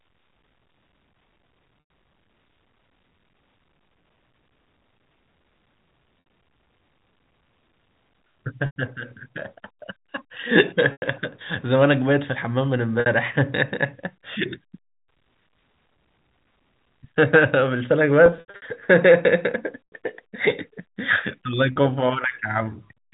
زمانك بايت في الحمام من امبارح بلسانك بس الله يكون في عونك يا عم